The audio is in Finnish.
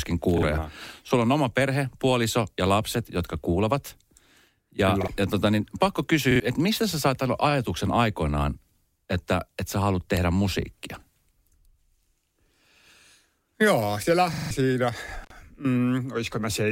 myöskin kuuroja, Kyllä. Sulla on oma perhe, puoliso ja lapset, jotka kuulevat. Ja, ja tota niin, pakko kysyä, että mistä sä saat ajatuksen aikoinaan, että, että sä haluat tehdä musiikkia? Joo, se lähti siinä, mm, olisiko mä